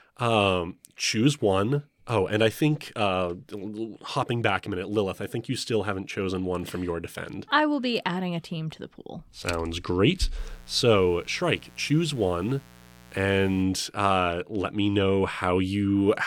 um, choose one. Oh, and I think uh, hopping back a minute, Lilith, I think you still haven't chosen one from your defend. I will be adding a team to the pool. Sounds great. So, Shrike, choose one and uh, let me know how you